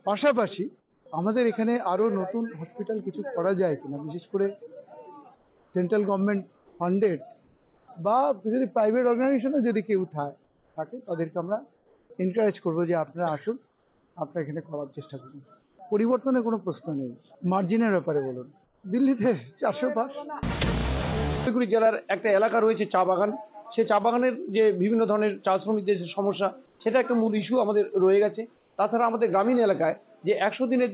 পাশাপাশি আমাদের এখানে আরও নতুন হসপিটাল কিছু করা যায় কিনা বিশেষ করে সেন্ট্রাল গভর্নমেন্ট ফান্ডেড বা যদি প্রাইভেট অর্গানাইজেশনে যদি কেউ থাকে তাদেরকে আমরা এনকারেজ করব যে আপনারা আসুন আপনারা এখানে করার চেষ্টা করুন পরিবর্তনের কোনো প্রশ্ন নেই মার্জিনের ব্যাপারে বলুন দিল্লিতে চারশো পাঁচ জলপাইগুড়ি জেলার একটা এলাকা রয়েছে চা বাগান সে চা বাগানের যে বিভিন্ন ধরনের চা শ্রমিকদের যে সমস্যা সেটা একটা মূল ইস্যু আমাদের রয়ে গেছে তাছাড়া আমাদের গ্রামীণ এলাকায় যে একশো দিনের